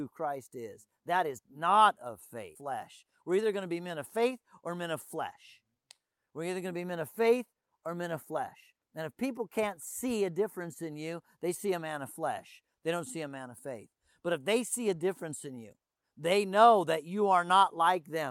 Christ is. That is not of faith. flesh. We're either going to be men of faith or men of flesh. We're either going to be men of faith or men of flesh. And if people can't see a difference in you, they see a man of flesh. They don't see a man of faith. But if they see a difference in you, they know that you are not like them,